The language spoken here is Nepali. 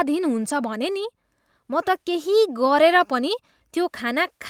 हुन्छ भने नि, म त केही गरेर पनि त्यो खाना